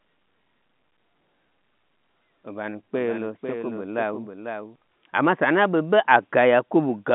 obanu kpeye lo she kwo ɓo la wu amma sana ɓe ɓe aga yakubu